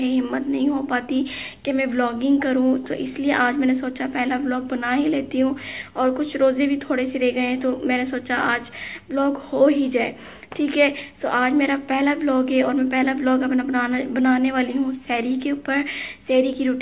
हिम्मत नहीं हो पाती कि मैं व्लॉगिंग करूं तो इसलिए आज मैंने सोचा पहला व्लॉग बना ही लेती हूं और कुछ रोज़े भी थोड़े से रह गए हैं तो मैंने सोचा आज व्लॉग हो ही जाए ठीक है सो आज मेरा पहला व्लॉग है और मैं पहला व्लॉग अपना बनाना बनाने वाली हूँ सैरी के ऊपर सैरी की